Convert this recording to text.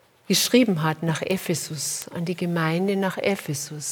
geschrieben hat nach Ephesus, an die Gemeinde nach Ephesus,